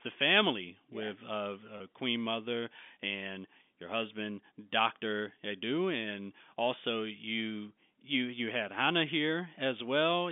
the family, with yes. uh, uh, Queen Mother and your husband, Dr. Adoo, and also you you you had Hannah here as well.